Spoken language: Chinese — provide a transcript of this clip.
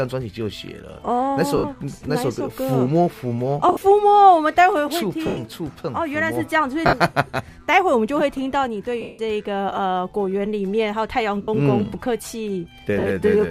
张专辑就写了。哦，那首那首《歌《抚摸抚摸》哦，抚摸，我们待会会触碰触碰。哦，原来是这样，就是 待会我们就会听到你对这个呃果园里面还有太阳公公不客气的这个